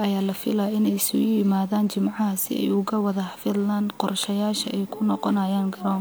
ayaa la filayaa inay isugu yimaadaan Jimcaha si ay uga wada hadlaan qorshayaasha ay ku noqonayaan garoonka.